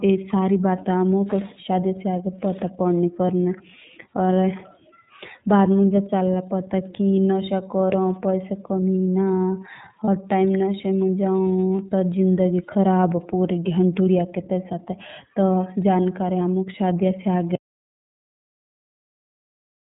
बैड मुंज चोला पोटा की नोसेदी